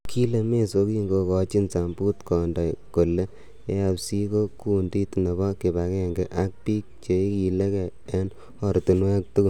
Kile Meso kingekochin sambut kondoi kole"AFC ko kundit nepo kipagenge ak pik che ikiligei ing ortunwek tugul."